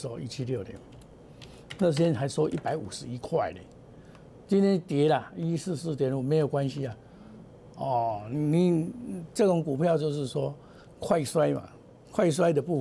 时候一七六零，那天还收一百五十一块呢，今天跌了，一四四点五，没有关系啊。哦，你这种股票就是说快衰嘛。快衰的部